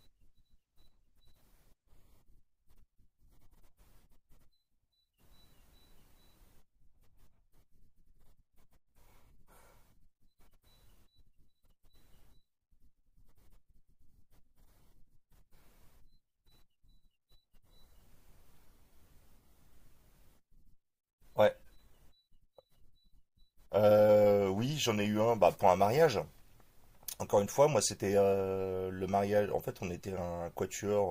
Ouais, euh, oui, j'en ai eu un bah, pour un mariage. Encore une fois, moi c'était euh, le mariage, en fait on était un quatuor